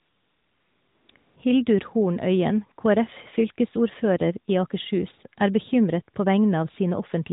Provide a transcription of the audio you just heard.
Hildur Horn Øien, KrF-fylkesordfører i Akershus, er bekymret på vegne av sine offentlige